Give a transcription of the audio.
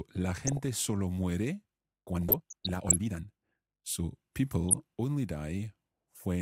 la gente solo muere cuando la olvidan. So, people only die